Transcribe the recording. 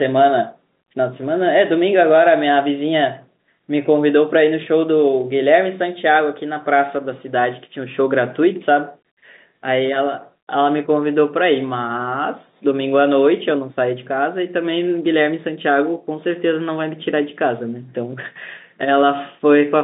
semana, final de semana, é domingo agora, a minha vizinha me convidou para ir no show do Guilherme Santiago aqui na praça da cidade, que tinha um show gratuito, sabe? Aí ela, ela me convidou para ir, mas domingo à noite eu não saí de casa e também o Guilherme Santiago com certeza não vai me tirar de casa, né? Então, ela foi com a